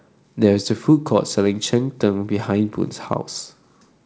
there is a food court selling Cheng Tng behind Boone's house